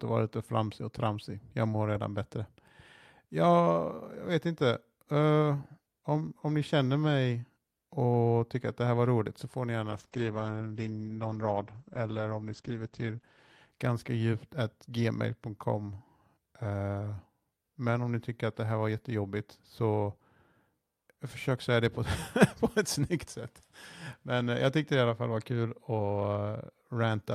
att vara lite flamsig och tramsig. Jag mår redan bättre. Ja, jag vet inte. Uh, om, om ni känner mig och tycker att det här var roligt så får ni gärna skriva en, någon rad eller om ni skriver till ganska djupt att gmail.com. Uh, eh, men om ni tycker att det här var jättejobbigt så försök säga det på, på ett snyggt sätt. Men uh, jag tyckte det i alla fall var kul att uh, eh, ranta